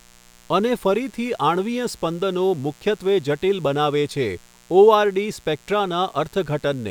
અને ફરીથી આણ્વીય સ્પંદનો મુખ્યત્વે જટિલ બનાવે છે ઓઆરડી સ્પેક્ટ્રાના અર્થઘટનને.